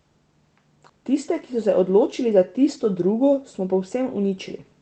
Tiste, ki so se odločili za tisto drugo, smo povsem uničili.